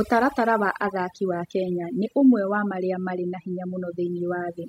Mũtaratara wa athaki wa Kenya nĩ ũmwe wa marĩa marĩ na hinya mũno thĩinĩ wa thĩ.